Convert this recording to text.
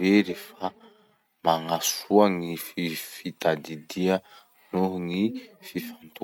fa magnasoa gny fi- fitadia noho ny fifantoha?